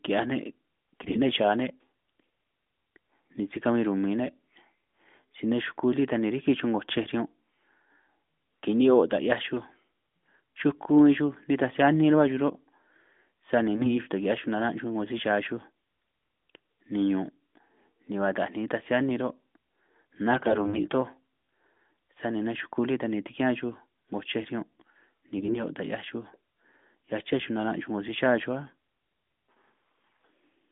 ki'hiaj ne' kiri' ne' cha ni si kabin rumin ne' si nej chuku lí tan ni riki chuj 'ngo chej riñun' kini'hio' taj 'hiaj chuj chuku chuj nitaj si anin rruhuo' chuj rruhuó' sani ni'in chuj taj ki'hiaj chuj naran' chuj 'ngo si cha chuj ni ñun' ni ba ta'aj ni nitaj ni anin rruhuo' nanj ka rumim' doj sani nej chuku lí tan ni tigán chuj 'ngo chej riñun' ni kini'hio' taj chuj nga aché chuj naran' chuj 'ngo si chá chuj áj.